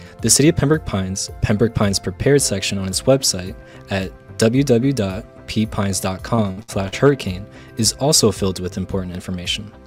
The City of Pembroke Pines, Pembroke Pines Prepared section on its website at www.ppines.com slash hurricane is also filled with important information.